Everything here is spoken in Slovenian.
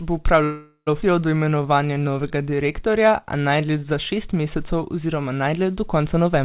bo opravljal funkcijo do imenovanja novega direktorja, a najdlje za šest mesecev oziroma najdlje do konca